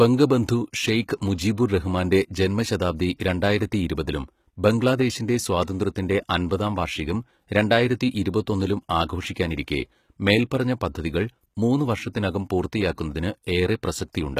ബംഗബന്ധു ഷെയ്ഖ് മുജിബുർ റഹ്മാന്റെ ജന്മശതാബ്ദി രണ്ടായിരത്തി ഇരുപതിലും ബംഗ്ലാദേശിന്റെ സ്വാതന്ത്ര്യത്തിന്റെ അമ്പതാം വാർഷികം രണ്ടായിരത്തി ഇരുപത്തൊന്നിലും ആഘോഷിക്കാനിരിക്കേ, മേൽപറഞ്ഞ പദ്ധതികൾ മൂന്നു വർഷത്തിനകം പൂർത്തിയാക്കുന്നതിന് ഏറെ പ്രസക്തിയുണ്ട്.